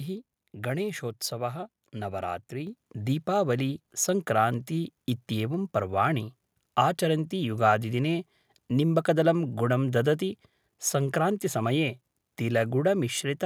गणेशोत्सवः नवरात्री दीपावली सङ्क्रान्ती इत्येवं पर्वाणि आचरन्ति युगादिदिने निम्बकदलं गुडं ददति सङ्क्रान्तिसमये तिलगुडमिश्रितखाद्यं